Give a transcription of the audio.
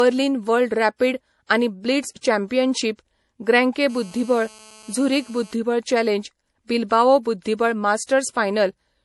Berlin world rapid आनी blitz championship, Grenke बुध्दिबळ, Zurich बुध्दिबळ चॅलेंज, बिल्बाओ बुध्दिबळ मास्टर्स फायनल,